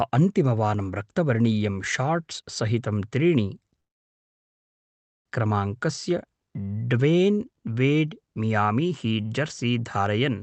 अन्तिमवारं रक्तवर्णीयं शॉर्ट्स् सहितं त्रीणि क्रमाङ्कस्य Dwyane Wade Miami Heat jersey धारयन्